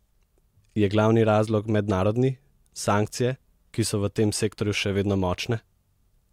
Je glavni razlog mednarodni, sankcije, ki so v tem sektorju še vedno močne?